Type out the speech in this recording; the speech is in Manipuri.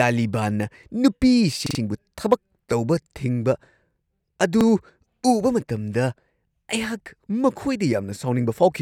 ꯇꯥꯂꯤꯕꯥꯟꯅ ꯅꯨꯄꯤꯁꯤꯡꯕꯨ ꯊꯕꯛ ꯇꯧꯕ ꯊꯤꯡꯕ ꯑꯗꯨ ꯎꯕ ꯃꯇꯝꯗ, ꯑꯩꯍꯥꯛ ꯃꯈꯣꯏꯗ ꯌꯥꯝꯅ ꯁꯥꯎꯅꯤꯡꯕ ꯐꯥꯎꯈꯤ